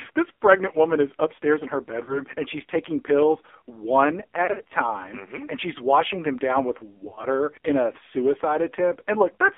This pregnant woman is upstairs in her bedroom and she's taking pills one at a time mm-hmm. and she's washing them down with water in a suicide attempt. And look, that's